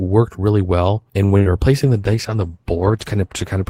worked really well. And when you're placing the dice on the board to kind of to kind of